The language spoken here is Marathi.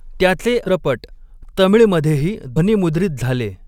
त्याचे चित्रपट तमिळमधेही ध्वनिमुद्रित झाले.